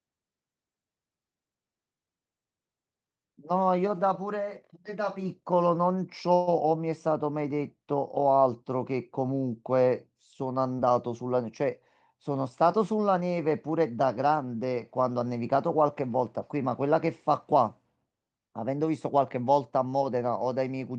No, io da pure, pure da piccolo non c'ho o mi è stato mai detto o altro che comunque sono andato sulla neve, cioè sono stato sulla neve pure da grande quando ha nevicato qualche volta qui, ma quella che fa qua, avendo visto qualche volta a Modena o dai miei